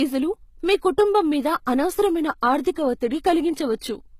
ఫీజులు మీ కుటుంబం మీద అనవసరమైన ఆర్థిక ఒత్తిడి కలిగించవచ్చు.